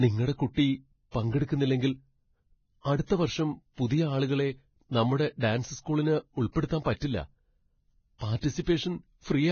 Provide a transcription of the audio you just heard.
നിങ്ങടെ കുട്ടി പങ്കെടുക്കുന്നില്ലെങ്കിൽ, അടുത്ത വർഷം പുതിയ ആളുകളെ നമ്മടെ ഡാൻസ് സ്കൂളിന് ഉൾപ്പെടുത്താൻ പറ്റില്ല. പാർട്ടിസിപ്പേഷൻ ഫ്രീയാ.